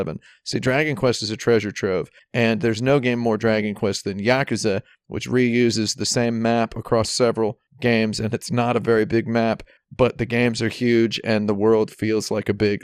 See, Dragon Quest is a treasure trove, and there's no game more Dragon Quest than Yakuza, which reuses the same map across several games, and it's not a very big map, but the games are huge, and the world feels like a big,